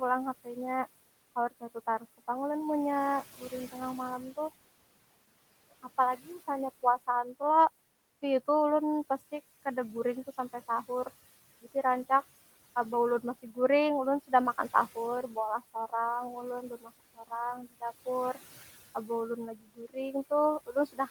pulang hapenya. Haur kaytu tarus tu pang ulun munnya guring tengah malam tuh. Apalagi misalnya puasaan tu lo, wih itu ulun pasti kada guring tu sampai sahur. Jadi rancak abah ulun masih guring, ulun sudah makan sahur beolah sorang ulun, bemasak sorang di dapur. Abah ulun lagi guring tuh, ulun sudah